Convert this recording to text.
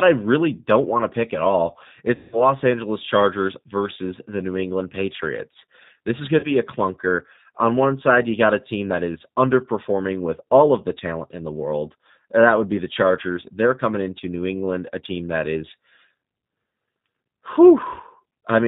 I really don't want to pick at all. It's Los Angeles Chargers versus the New England Patriots. This is going be a clunker on one side, you got a team that is underperforming with all of the talent in the world. Uh, that would be the Chargers. They're coming into New England, a team that is, whew. I